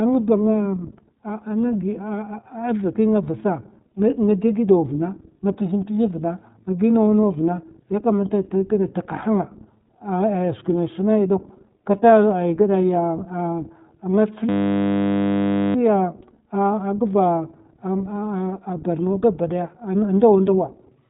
ngba nga arzaki nga vasa. nga dè gidaw vna, nga mpzè mpzè vna, nga gi nawa nawa vna, ya kamata ai ta gada takaha'nga ay skwi man i sunyi dok, kata ya gada ya. ng tsiriya ah a gva borno gabadaya, a ndawa ndawa